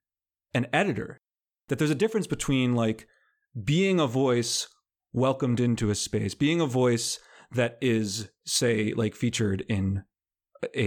an editor, that there's a difference between like being a voice welcomed into a space, being a voice that is, say, like featured in a